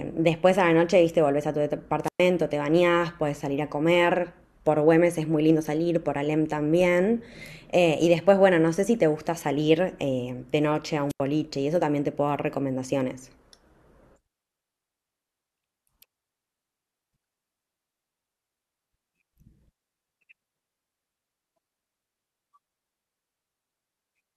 después a la noche, viste, volvés a tu departamento, te bañás, puedes salir a comer. Por Güemes es muy lindo salir, por Alem también. Eh, y después, bueno, no sé si te gusta salir eh, de noche a un boliche y eso también te puedo dar recomendaciones.